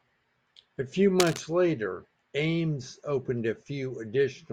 A few months later, Ames opened a few additional